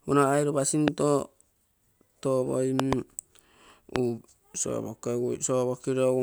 egu nagai lopa sinto topoi sopokirai egu